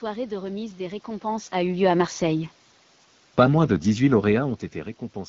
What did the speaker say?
soirée de remise des récompenses a eu lieu à Marseille. Pas moins de 18 lauréats ont été récompensés